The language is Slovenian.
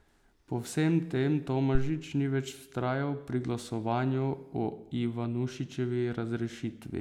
Po vsem tem Tomažič ni več vztrajal pri glasovanju o Ivanušičevi razrešitvi.